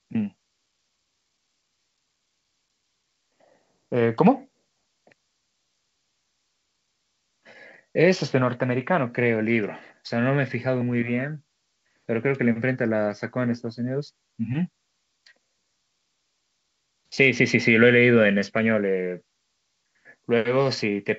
mm. Eh, ¿cómo? Es este norteamericano, creo, el libro. O sea, no me he fijado muy bien, pero creo que la imprenta la sacó en Estados Unidos. Ujú. Sí, sí, sí, sí, lo he leído en español. eh. Luego, si te